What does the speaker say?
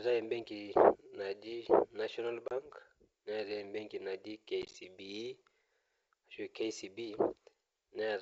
Eetae embenki naji National Bank neetae embenki naki KCB neetae